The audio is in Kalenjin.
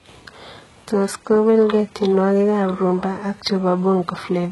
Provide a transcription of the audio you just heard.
Tos kobelgei tienwokiek ab Rhumba ak chebo Bongo Fleva?